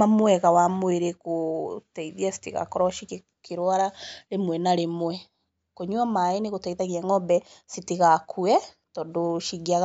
mwega wa mwĩrĩ gũteithia citagakorwo cikĩrwara rĩmwe na rĩmwe. Kũnyua maaĩ nĩ gũteithagia ng'ombe citigakue, tondũ cingĩaga